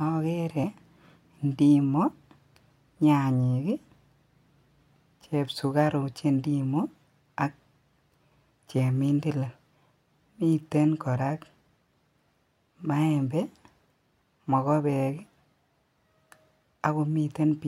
okeree ndimoo, nyanyik, chepsukaru chee ndimoo ak chemindilil, miten kora maembe, mokobeek akomiten